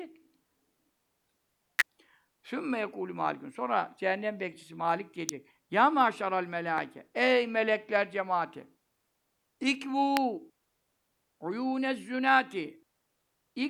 Sümme yekulü malikun. Sonra cehennem bekçisi Malik diyecek. Ya maşaral meleke. Ey melekler cemaati. İkvu uyune zünati.